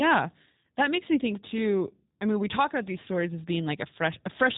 Yeah. That makes me think too, I mean, we talk about these stories as being like a fresh, a fresh